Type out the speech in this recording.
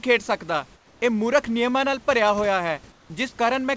ਖੇਡ ਸਕਦਾ ਇਹ ਮੂਰਖ ਨਿਯਮਾਂ ਨਾਲ ਭਰਿਆ ਹੋਇਆ ਹੈ ਜਿਸ ਕਾਰਨ ਮੈਂ